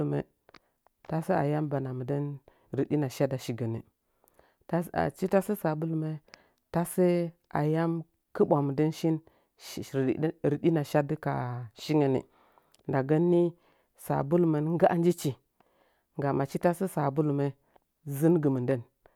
tasə ayam bana nuindən rtɗinna shadi ashigənni “tasə-achi tasə sabulunə” tasə ayan kiɓwa mɨndən shin-shi- ridinga shadɨ kashigənnɨ nda gənni sabulumən ngga njichi nggam achi tasə sabulumə zɨngɨ mɨndən